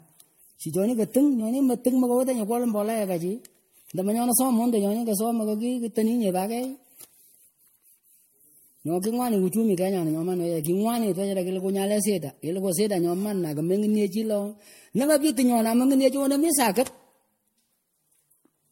chichonih kating nyonih meting mekawetenyeh kwolah mbolea kachih ndah nyonah som mondanyoh nyonih kasom mekakakitenih nyeh pah kigh nyoh kingwanit uchumi kenya nyoman wechara klekuh nyaleh shida kilukuh shida nyoman akimengit nyeh chileh nemepich tinyon amengitnyeh chih wenah mih sakit